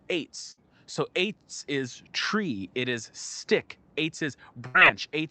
etz. So etz is tree, it is stick. Etz is branch, etz